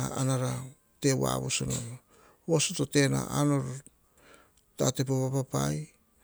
nara te voa voso nara voso to tena ar po vapapai